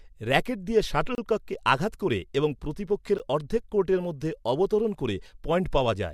Racket দিয়ে শাটলককে আঘাত ক’রে এবং প্রতিপক্ষের অর্ধেক কোর্টের মধ্যে অবতরণ করে পয়েন্ট পাওয়া যায়।